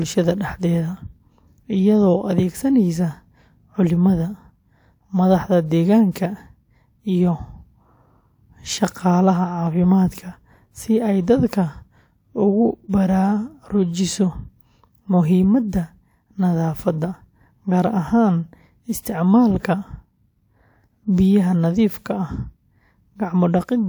bulshada dhexdeeda, iyadoo adeegsaneysa culimada, madaxda deegaanka, iyo shaqaalaha caafimaadka si ay dadka ugu baraarujiso muhiimadda nadaafadda, gaar ahaan isticmaalka biyaha nadiifka ah, gacmo dhaqidda,